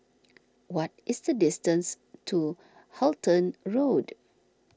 what is the distance to Halton Road